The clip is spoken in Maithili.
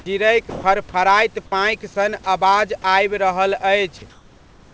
चिड़ैक फड़फड़ाइत पाँखि सन अबाज आबि रहल अछि।